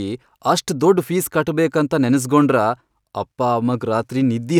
ಅಷ್ಟ್ ದೊಡ್ಡ್ ಫೀಸ್ ಕಟ್ಟಬೇಕಂತ ನೆನಸ್ಗೊಂಡ್ರ ಅಪ್ಪಾಅಮ್ಮಗ್ ರಾತ್ರಿ ನಿದ್ದಿ